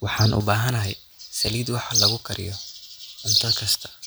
Waxaan u baahanahay saliid wax lagu kariyo cunto kasta.